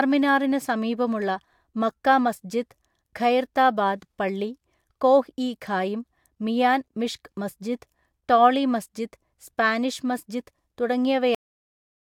ചാർമിനാറിനു സമീപമുള്ള മക്കാ മസ്ജിദ്, ഖൈർതാബാദ് പള്ളി, കോഹ് ഇ ഖായിം, മിയാൻ മിഷ്ക് മസ്ജിദ്, ടോളി മസ്ജിദ്, സ്പാനിഷ് മസ്ജിദ് തുടങ്ങിയവയാണ്